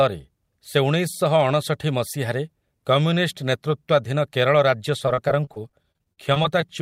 ବଳରେ, ସେ ଉଣେଇଶଶହଅଣଷଠି ମସିହାରେ କମ୍ୟୁନିଷ୍ଟ୍ ନେତୃତ୍ୱାଧୀନ କେରଳ ରାଜ୍ୟ ସରକାରଙ୍କୁ କ୍ଷମତାଚ୍ୟୁତ